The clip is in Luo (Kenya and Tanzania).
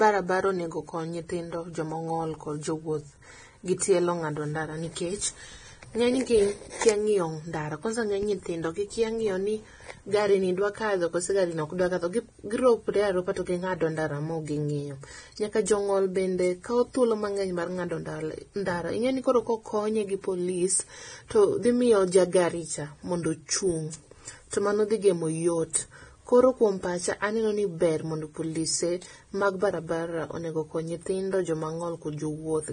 barabara onego okony nyithindo, jomong'ol kod jowuoth gi tielo ng'ado ndara nikech ng'eny gi kia ng'iyo ndara. cs] Kwanza ng'eny nyithindo gi kia ng'iyo ni gari ni dwa kadho koso gari ni ok dwa kadho, girokre aroka to ging'ado ndaya ndara mo ging'iyo. Nyaka jong'iol bende kawo thuolo mang'eny mar ng'ado ndara ing'eni koro kokonye gi polis to dhi miyo ja gari cha mondo ochung' to mano dhi kelo yot. Koro kuom pacha aneno ni ber mondo polise mag barabara onego okony nyithindo, jomong'ol kod jowuoth